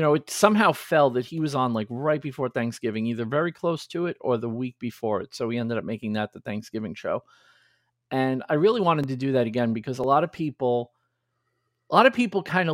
know, it somehow fell that he was on like right before Thanksgiving, either very close to it or the week before it. So we ended up making that the Thanksgiving show. And I really wanted to do that again because a lot of people a lot of people kind